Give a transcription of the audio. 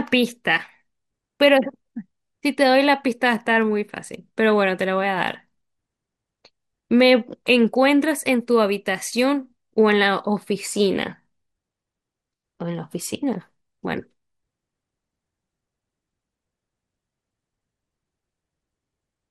pista. Pero si te doy la pista va a estar muy fácil. Pero bueno, te la voy a dar. ¿Me encuentras en tu habitación o en la oficina? ¿O en la oficina? Bueno.